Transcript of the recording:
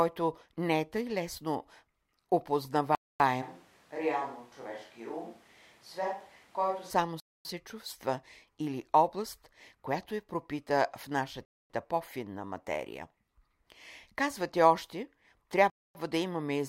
който не е тъй лесно опознаваем, реално човешкия ум, свят, който само се чувства, или област, която е пропита в нашата по-финна материя. Казвате още, трябва да имаме